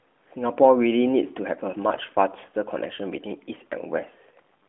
Singapore really needs to have A much faster connection between east and west